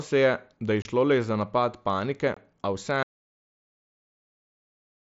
se je, da je šlo le za napad panike, a vseeno